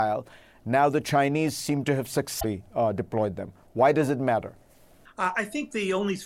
while. Now the Chinese seem to have successfully uh, deployed them. Why does it matter? Uh, I think the only